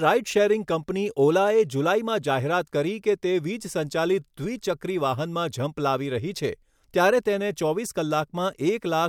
ride sharing company ઓલાએ જુલાઈમાં જાહેરાત કરી કે તે વીજ સંચાલિત દ્વિ ચક્રી વાહનમાં ઝંપલાવી રહી છે, ત્યારે તેને ચોવીસ કલાકમાં એક